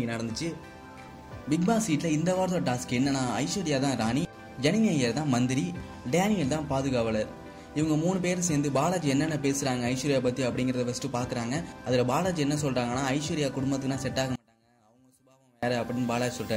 இன்னைக்கு நடந்துச்சு big pass இந்த வாரத்தோட டாஸ்க் என்னன்னா ஐஸ்வர்யா தான் ராணி ஜனநாயகர் தான் மந்திரி டேனியல் தான் பாதுகாவலர் இவங்க மூணு பேரும் சேர்ந்து பாலாஜி என்னென்ன பேசுகிறாங்க ஐஸ்வர்யா பற்றி அப்படிங்கிறத ஃபஸ்ட்டு பார்க்குறாங்க அதில் பாலாஜி என்ன சொல்றாங்கன்னா ஐஸ்வர்யா குடும்பத்துக்கு செட் ஆக மாட்டாங்க அவங்க சுபாவம் வேறு அப்படின்னு பாலாஜி சொல்றாரு